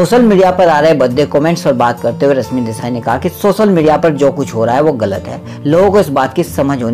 social media पर आ रहे birthday comments पर बात करते हुए रश्मि देसाई ने कहा कि सोशल मीडिया पर जो कुछ हो रहा है वो गलत है लोगों को इस बात की समझ होनी